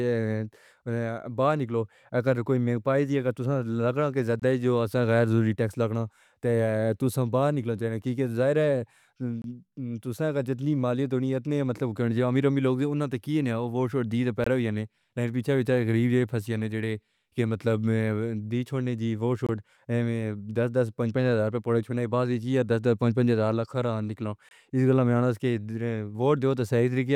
ہیں باہر نکلواکر کوئی بھی ہیں اگر تسا لگنا کہ زیادہ جو غیر ضروری ٹیکس لگنا تے تسا باہر نکل آجائے نا کیں کے ظاہر ہے تو سا جتلی مالیات اتنی مطلب امیرومی لوگوں نے انہیں ووٹ دیئے پہرو ہی ہیں نہیں پیچھا پیچھا غریب پھنسے ہیں جڑے کے مطلب میں دی چھوڑنیں جی ووٹ چھوڑ دس دس پنج پنج ہزار پڑوسی ہونے کے بعد جی ہیں دس پنج پنج ہزار لکھ رہا ہوں نکلاؤ اس گلا میں کے ووٹ دو صحیح رہ گیا